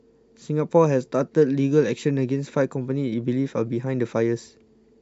Singapore has started legal action against five companies it believes are behind the fires